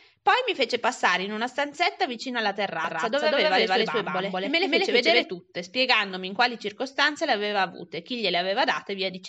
Poi mi fece passare in una stanzetta vicino alla terrazza dove aveva le sue bambole e me le fece vedere tutte, spiegandomi in quali circostanze le aveva avute, chi gliele aveva date e via